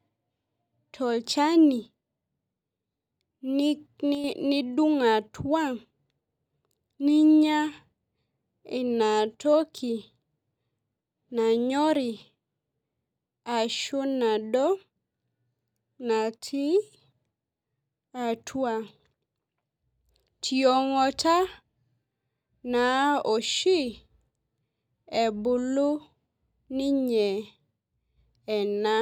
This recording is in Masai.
tolchani, nidung' atua ninya ina toki nanyori ahu nado natii atua. Tiong'ata naa oshi ebulu ninye ena.